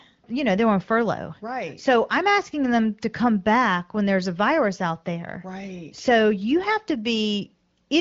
you know, they were on furlough. Right. So I'm asking them to come back when there's a virus out there. Right. So you have to be it